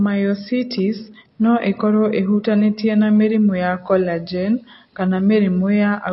Dermatomyositis no ĩkorũo ĩhutanĩtie na mĩrimũ ya collagen kana mĩrimũ ya